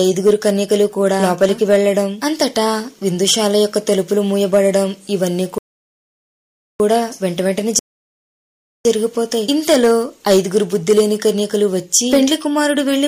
ఐదుగురు కన్యకలు కూడా లోపలికి వెళ్లడం అంతటా విందుశాల యొక్క తలుపులు మూయబడడం ఇవన్నీ కూడా వెంట వెంటనే జరిగిపోతాయి ఇంతలో ఐదుగురు బుద్ధి లేని కన్యకలు వచ్చి పెండ్లి కుమారుడు